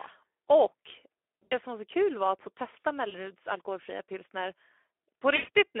Och det som var så kul var att få testa Melleruds alkoholfria pilsner på riktigt